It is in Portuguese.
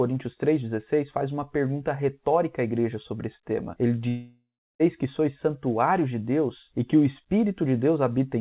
Coríntios 3,16, faz uma pergunta retórica à igreja sobre esse tema. Ele diz: sabeis que sois santuários de Deus e que o Espírito de Deus habita em